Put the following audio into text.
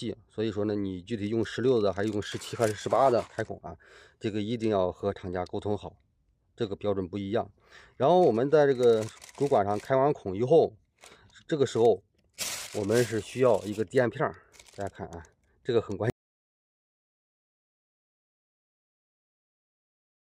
细，所以说呢，你具体用十六的，还用十七还是十八的开孔啊？这个一定要和厂家沟通好，这个标准不一样。然后我们在这个主管上开完孔以后，这个时候我们是需要一个垫片大家看啊，这个很关